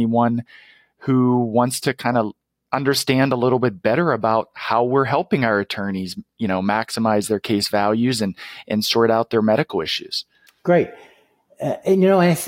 anyone who wants to kind of understand a little bit better about how we're helping our attorneys, you know, maximize their case values and and sort out their medical issues. Great. Uh, and, you know, I